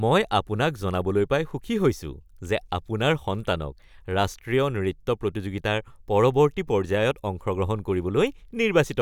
মই আপোনাক জনাবলৈ পাই সুখী হৈছো যে আপোনাৰ সন্তানক ৰাষ্ট্ৰীয় নৃত্য প্ৰতিযোগিতাৰ পৰৱৰ্তী পৰ্য্যায়ত অংশগ্ৰহণ কৰিবলৈ নিৰ্বাচিত